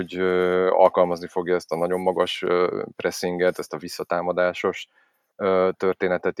alkalmazni fogja ezt a nagyon magas pressinget, ezt a visszatámadásos történetet